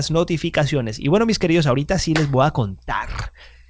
las notificaciones. Y bueno, mis queridos, ahorita sí les voy a contar.